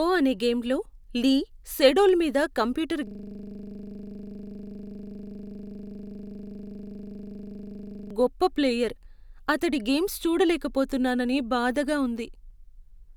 Go' అనే గేమ్లో Lee Sedol మీద కంప్యూటర్ గొప్ప ప్లేయర్, అతడి గేమ్స్ చూడలేకపోతున్నానని బాధగా ఉంది.